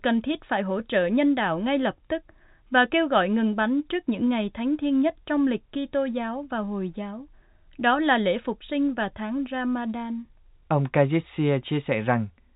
cần thiết phải hỗ trợ nhân đạo ngay lập tức và kêu gọi ngừng bắn trước những ngày thánh thiên nhất trong lịch Kitô giáo và Hồi giáo. Đó là lễ phục sinh và tháng Ramadan. Ông Kajitsia chia sẻ rằng,